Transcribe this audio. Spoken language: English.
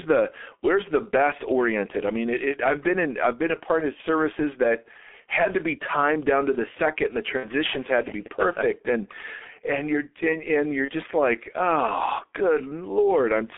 the where's the best oriented? I mean, it, it I've been in I've been a part of services that had to be timed down to the second. And the transitions had to be perfect, and and you're and, and you're just like, oh, good lord, I'm